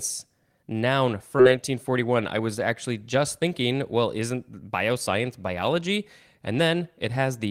Noun from 1941. I was actually just thinking, well, isn't bioscience biology? And then it has the